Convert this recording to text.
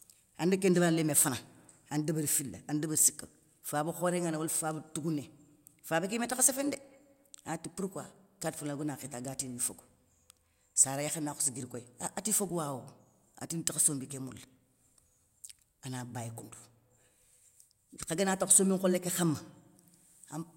anda kén ndébéra lémé fana ani débéri fila ani débéri sika, faba khoré nga no wala faba tougouné, fabé ké yimé ntakha séféné dé anati pourkouwa, kati foulané ogana khiri agatini i fogou. sara yakharé na khossi guiri koy, a ati fogouwawo atintakha sombi ké moula, ana bay koundou. Kha gana tokh sombi nkholé ké khama, an